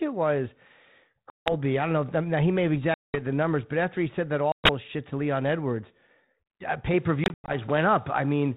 it was Colby, I don't know. If, now he may have exaggerated the numbers, but after he said that awful shit to Leon Edwards, uh, pay per view buys went up. I mean,